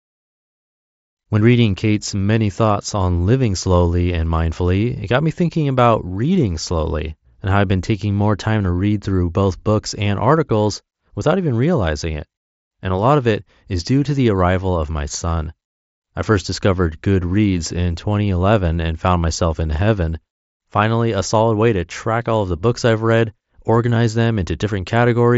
When reading Kate's many thoughts on living slowly and mindfully, it got me thinking about reading slowly and how I've been taking more time to read through both books and articles without even realizing it. And a lot of it is due to the arrival of my son. I first discovered Goodreads in 2011 and found myself in heaven. Finally, a solid way to track all of the books I've read, organize them into different categories,